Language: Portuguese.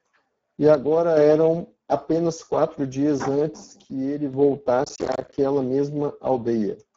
E agora eram apenas quatro dias antes que ele voltasse àquela mesma aldeia.